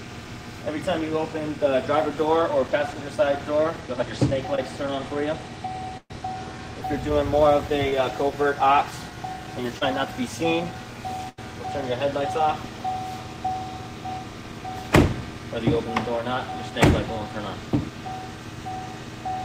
Every time you open the driver door or passenger side door, you'll have your snake lights turn on for you. If you're doing more of a uh, covert ops and you're trying not to be seen, you'll turn your headlights off. Whether you open the door or not, your snake light won't turn on.